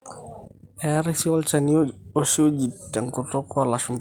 eetai sii olchani ooshi oji tenkutuk oolashumba